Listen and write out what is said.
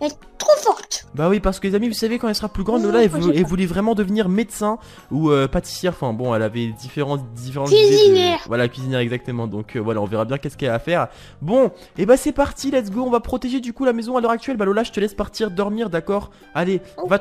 être trop forte. Bah oui, parce que les amis, vous savez, quand elle sera plus grande, Lola, elle, voulait vraiment devenir médecin ou euh, pâtissière. Enfin bon, elle avait différentes. différentes Voilà, cuisinière, exactement. Donc euh, voilà, on verra bien qu'est-ce qu'elle a à faire. Bon, et eh bah ben, c'est parti, let's go. On va protéger du coup la maison à l'heure actuelle. Bah Lola, je te laisse partir dormir, d'accord Allez, on va